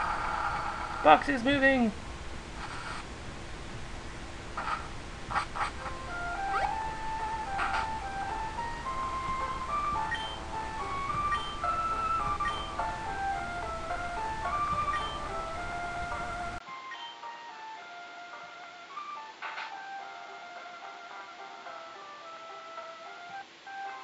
Box is moving!